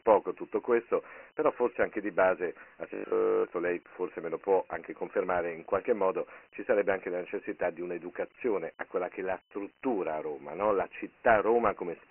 poco tutto questo, però forse anche di base, assessore, questo lei forse me lo può anche confermare in qualche modo, ci sarebbe anche la necessità di un'educazione a quella che è la struttura a Roma, no? la città Roma come